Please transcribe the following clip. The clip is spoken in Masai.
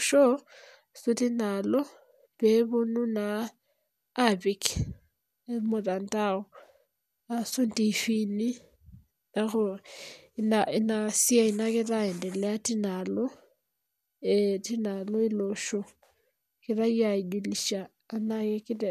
Osho ashu tina Alo pee epunu naa apik ormutandao ashu itivini . Neaku ina siai nagira aietelea Tina alo eh Tina alo ilo Osho egirae aijulisha kaji